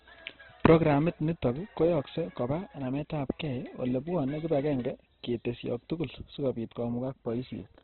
Programit niitok koyaakse kobub nametapkei ole bwoni kibagenge ketesyok tugul sigobiit komugak paisyet.